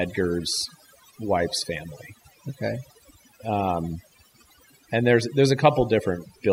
Edgar's wife's family. Okay. Um, and there's there's a couple different